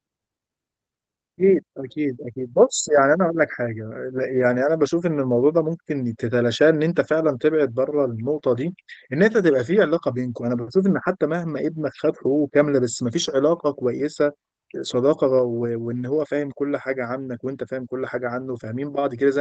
اكيد اكيد اكيد بص يعني انا اقول لك حاجه لا- يعني انا بشوف ان الموضوع ده ممكن تتلاشاه ان انت فعلا تبعد بره النقطه دي ان انت تبقى في علاقه بينكم انا بشوف ان حتى مهما ابنك خد حقوقه كامله بس ما فيش علاقه كويسه صداقه و- وان هو فاهم كل حاجه عنك وانت فاهم كل حاجه عنه فاهمين بعض كده زي